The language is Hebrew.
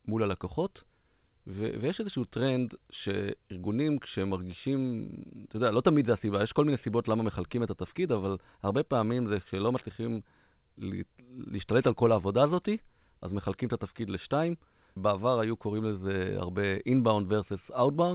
מול הלקוחות, ו- ויש איזשהו טרנד שארגונים כשהם מרגישים, אתה יודע, לא תמיד זה הסיבה, יש כל מיני סיבות למה מחלקים את התפקיד, אבל הרבה פעמים זה כשלא מצליחים להשתלט על כל העבודה הזאת, אז מחלקים את התפקיד לשתיים. בעבר היו קוראים לזה הרבה inbound versus outbound,